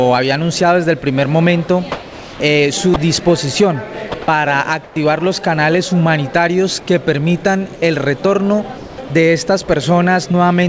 había anunciado desde el primer momento, eh, su disposición para activar los canales humanitarios que permitan el retorno de estas personas nuevamente